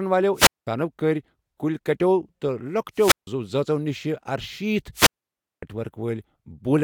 والٮ۪و اِنسانو کٔرۍ، کُلۍ کَٹٮ۪و تہٕ لۄکٹٮ۪و زُو ذٲژو نش ارشیٖت نٮ۪ٹؤرک وٲلۍ بوٗلِین